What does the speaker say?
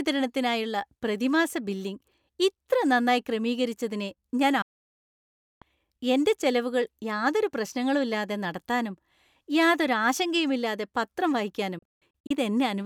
വിതരണത്തിനായുള്ള പ്രതിമാസ ബില്ലിംഗ് ഇത്ര നന്നായി ക്രമീകരിച്ചിരിച്ചതിനെ ഞാൻ എന്‍റെ ചെലവുകൾ യാതൊരു പ്രശ്നങ്ങളും ഇല്ലാതെ നടത്താനും യാതൊരു ആശങ്കയുമില്ലാതെ പത്രം വായിക്കാനും ഇത് എന്നെ